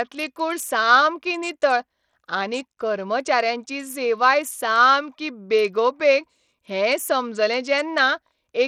कूड सामकी नितळ, आनी कर्मचाऱ्यांची सेवाय सामकी बेगोबेग हेंय समजलें जेन्ना एक